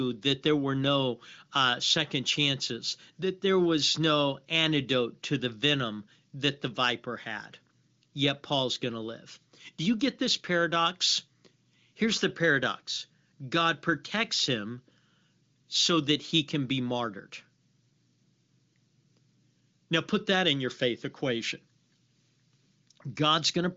that there were no uh, second chances, that there was no antidote to the venom that the viper had. Yet Paul's going to live. Do you get this paradox? Here's the paradox God protects him so that he can be martyred. Now put that in your faith equation. God's going to